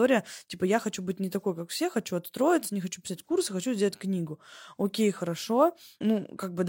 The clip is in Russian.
история, типа, я хочу быть не такой, как все, хочу отстроиться, не хочу писать курсы, хочу сделать книгу. Окей, хорошо. Ну, как бы,